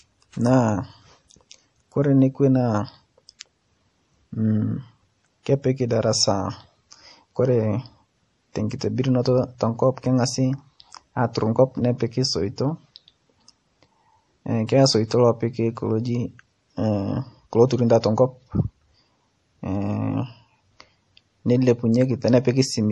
naa kore nekwee naa kore nekwee kepikii darasa kore tenkibirinotoo tenkop kengasii atur nkop nepikii soitoo keyaa soitoo lopikii kuloo ejii loturunii taa tenkop neilepunyeki tenepikii